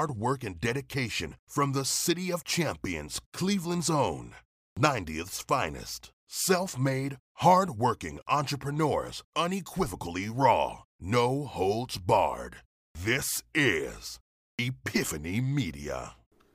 work and dedication from the City of Champions, Cleveland's own, 90th's finest. Self made, hard working entrepreneurs, unequivocally raw, no holds barred. This is Epiphany Media.